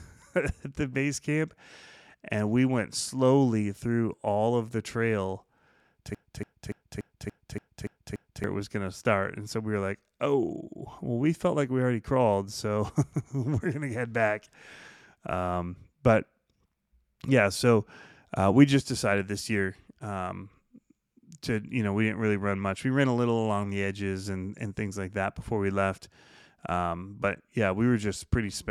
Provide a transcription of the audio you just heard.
at the base camp, and we went slowly through all of the trail to where it was going to start. And so we were like, oh, well, we felt like we already crawled, so we're going to head back. Um, but yeah, so uh, we just decided this year um, to you know we didn't really run much. We ran a little along the edges and and things like that before we left. Um, but yeah, we were just pretty